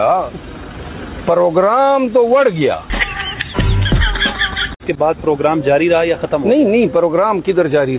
रहा प्रोग्राम तो वड़ गया उसके बाद प्रोग्राम जारी रहा या खत्म नहीं नहीं प्रोग्राम किधर जारी